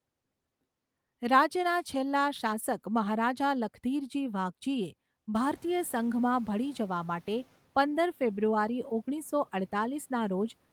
રાજ્યના છેલ્લા શાસક મહારાજા લખધીરજી વાઘજીએ ભારતીય સંઘમાં ભળી જવા માટે પંદર ફેબ્રુઆરી ઓગણીસો અડતાલીસના રોજ